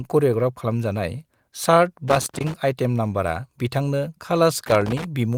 choreograph खालामजानाय chart busting item नंबरआ बिथांनो 'खालास गार्ल'नि बिमुं